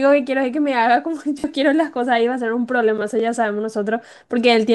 que quiero es que me haga como yo quiero las cosas y va a ser un problema, eso ya sabemos nosotros, porque él